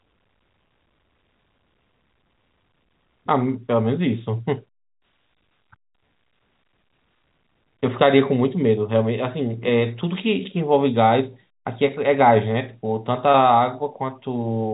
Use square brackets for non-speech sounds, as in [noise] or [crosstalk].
Ah, pelo menos isso. [laughs] Eu ficaria com muito medo, realmente. Assim, é, tudo que, que envolve gás, aqui é, é gás, né? Tipo, tanto a água quanto